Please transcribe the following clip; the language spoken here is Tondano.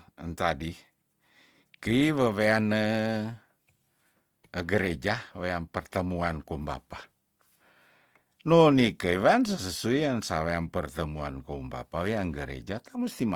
entadi kei weweane kegereja weam pertemuan kaum bapa noni kei wean sesesuian saweam pertemuan koum bapa wean gereja tamusti